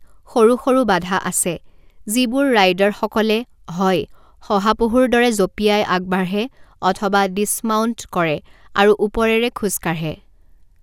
সৰু সৰু বাধা আছে যিবোৰ ৰাইডাৰসকলে হয় শহাপহুৰ দৰে জঁপিয়াই আগবাঢ়ে অথবা ডিছমাউন্ট কৰে আৰু ওপৰেৰে খোজ কাঢ়ে।